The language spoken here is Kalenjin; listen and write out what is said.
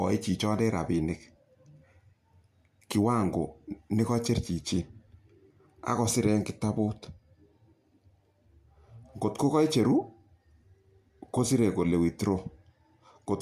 chichotet kiwango ne kacher chichi ako kosir eng' kitaput.l Ngot ko kaichero kosire kole 'withdraw[ce] ngo